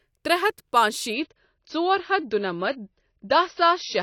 ترٛےٚ ہَتھ پانٛژشیٖتھ ژورہَتھ دُنَمَتھ دَہ ساس شےٚ